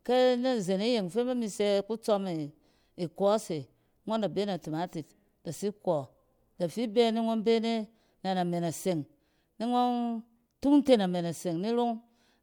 Kɛ ni zen iyeng fɛ ba mi sɛ kutsↄm ikↄↄse ngↄn da be na timatit da tsi kↄ. Dafi bɛ ni ngↄn bene nɛ name naseng ni ngↄn tunte nme naseng nirong